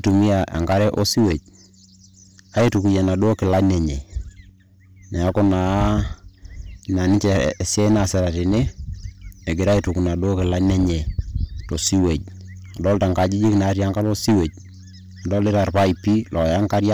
aaitumia enkare osiwej aaitukuyie inkilani enye. Adolita inkajijik naatii enkalo osiwej orpaipi looya inkariak